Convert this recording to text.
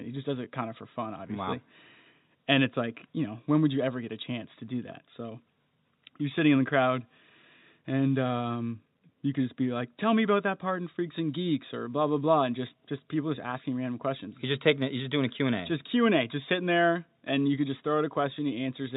it. He just does it kind of for fun, obviously. Wow. And it's like, you know, when would you ever get a chance to do that? So you're sitting in the crowd and um, you can just be like, tell me about that part in Freaks and Geeks or blah, blah, blah. And just, just people just asking random questions. You're just taking it, you're just doing a Q&A. Just Q&A, just sitting there and you could just throw out a question, he answers